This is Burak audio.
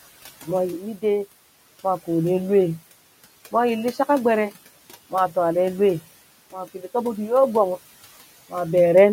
mwa yilli dee mwa koleŋ lwe, mwa yilli shaka gbere mwa twaleŋ lwe mwa pilli kaɓu yo gong mwa beren